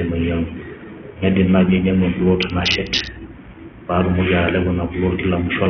ainyang'u, naidim naaji ainyang'u e plot nashet paa atumoki atalepo ina plot kila musho